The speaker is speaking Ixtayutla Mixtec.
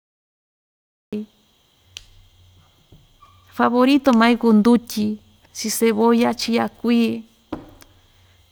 va'i favorito mai kuu ndutyi chi'i cebolla chi'i ya'a kui